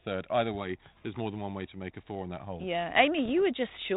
third. Either way, there's more than one way to make a four on that hole. Yeah. Amy, you were just short,